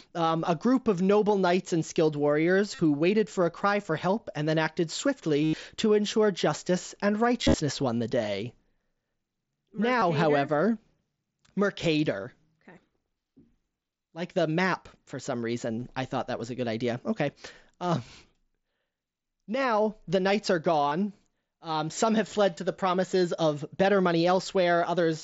um, a group of noble knights and skilled warriors who waited for a cry for help and then acted swiftly to ensure justice and righteousness won the day. Mercator? Now, however, Mercator like the map for some reason. I thought that was a good idea. Okay. Um, now the knights are gone. Um, some have fled to the promises of better money elsewhere. Others